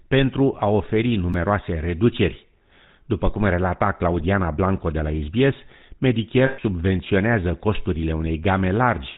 pentru a oferi numeroase reduceri. După cum relata Claudiana Blanco de la SBS, Medicare subvenționează costurile unei game largi